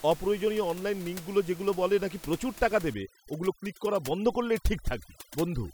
অপ্রয়োজনীয় অনলাইন লিঙ্কগুলো যেগুলো বলে নাকি প্রচুর টাকা দেবে, ওগুলো ক্লিক করা বন্ধ করলে ঠিক থাকবি। বন্ধু